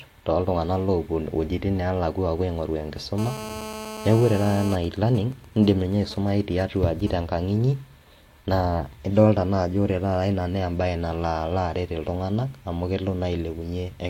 too ltunganak oopuo wuejitin neelakua, nepuo aapuo aing'oru enkisuma. neeku ore taata ena, naa e learning idim ninye aisumayu tenkang inyi. naa idoolta naa ajo, ore taata ina naa embae nalo alo aret, iltung'anak amu kelo naa ailepunye